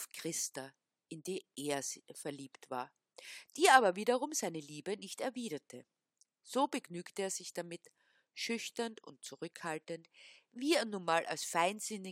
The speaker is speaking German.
Christa, in die er verliebt war, die aber wiederum seine Liebe nicht erwiderte. So begnügte er sich damit, schüchtern und zurückhaltend, wie er nun mal als feinsinniger,